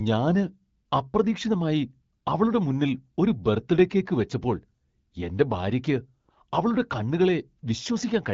ഞാന് അപ്രതീക്ഷിതമായി അവളുടെ മുന്നിൽ ഒരു ബർത്ത്ഡേ കേക്ക് വെച്ചപ്പോൾ എന്റെ ഭാര്യയ്ക്ക് അവളുടെ കണ്ണുകളെ വിശ്വസിക്കാൻ